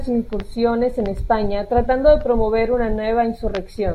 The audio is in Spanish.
incursiones en España tratando de promover una nueva insurrección.